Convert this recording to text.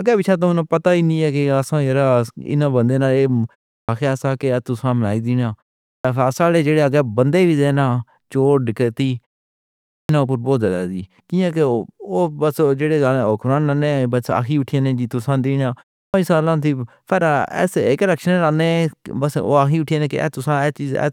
گیا۔ وِچار تاں پتہ ہی نہیں ہے کہ آسان یار اِنہاں بندے نہ اکھیاں سا کے تُوں سَمھلا دے نا۔ سالے جو بندے وی دے نا جو کردی اِنہاں پر بہت زیادہ کیا کے اوہ بس اوڑھنا بس اکھی اُٹھے نا جی تُوں سان٘دی نا پنج سال تھی پھٹا ایسے اِک ریشنالے نے بس واہ اُٹھے نا تاں